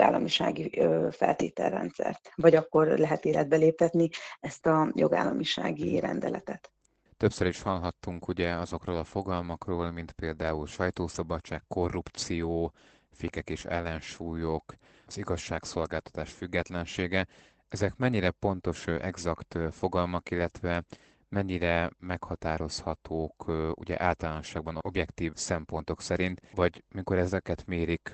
jogállamisági feltételrendszert, vagy akkor lehet életbe léptetni ezt a jogállamisági hmm. rendeletet. Többször is hallhattunk ugye azokról a fogalmakról, mint például sajtószabadság, korrupció, fékek és ellensúlyok, az igazságszolgáltatás függetlensége, ezek mennyire pontos, exakt fogalmak, illetve mennyire meghatározhatók ugye általánosságban objektív szempontok szerint, vagy mikor ezeket mérik,